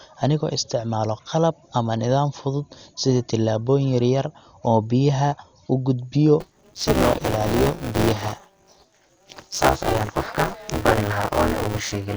anigoo isticmaalo qalab ama nidaam fudud sida tuubbooyin yar-yar oo biyaha u gudbiyo si loo ilaaliyo biyaha saas ayaan qofka u bari lahaa ama ugu sheegi